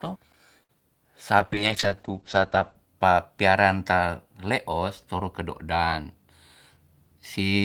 to sapi yaai satu sata pa piara ta leos toro kedodan si